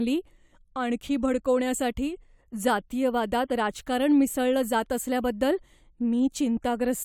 आणखी भडकवण्यासाठी जातीयवादात राजकारण मिसळलं जात असल्याबद्दल मी चिंताग्रस्त